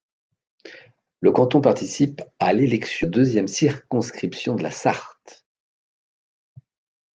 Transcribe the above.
Le canton participe à l'élection deuxième circonscription de la Sarthe.